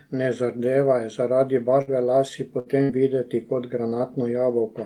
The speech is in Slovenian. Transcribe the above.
ne zardevaj, zaradi barve las si potem videti kot granatno jabolko.